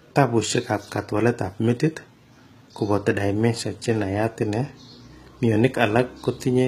Tapushiek ap katwalet ap metit, kopoto dementia che nayat ine, mionik alak kotinye